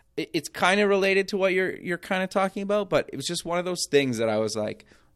it, it's kind of related to what you're you're kind of talking about, but it was just one of those things that I was like,